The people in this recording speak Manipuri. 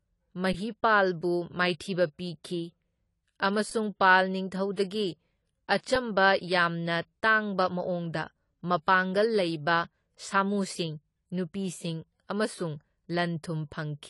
ꯃꯍꯤꯄꯥꯜꯕꯨ ꯃꯥꯏꯊꯤꯕ ꯄꯤꯈꯤ, ꯑꯃꯁꯨꯡ ꯄꯥꯜ ꯅꯤꯡꯊꯧꯗꯒꯤ ꯑꯆꯝꯕ ꯌꯥꯝꯅ ꯇꯥꯡꯕ ꯃꯑꯣꯡꯗ ꯃꯄꯥꯡꯒꯜ ꯂꯩꯕ ꯁꯥꯃꯨꯁꯤꯡ, ꯅꯨꯄꯤꯁꯤꯡ ꯑꯃꯁꯨꯡ ꯂꯟ ꯊꯨꯝ ꯐꯪꯈꯤ꯫